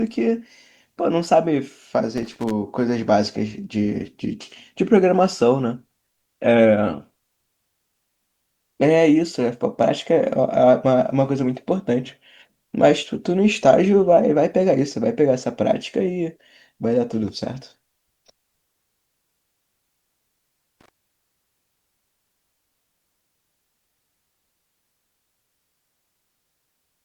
Pô, não sabe fazer, tipo, coisas básicas de, de, de programação, né? É, é isso, é, pô, prática é uma, uma coisa muito importante. Mas tu, tu no estágio vai, vai pegar isso, vai pegar essa prática e vai dar tudo certo.